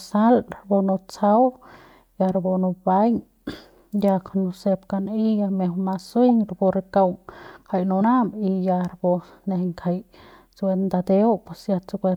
nusal rapu nutsjau ya rapu nubaiñ ya nusep kauk naei ya miak bumang suejeiñ rapu re kauk ngjai nunam y ya pus nejeik ngjai tsukue ndateu pus ya tuskue